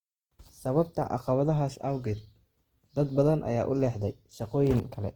Sababta caqabadahaas awgeed, dad badan ayaa u leexday shaqooyin kale.